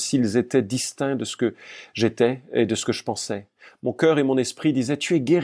s'ils étaient distincts de ce que j'étais et de ce que je pensais. Mon cœur et mon esprit disaient Tu es guéri,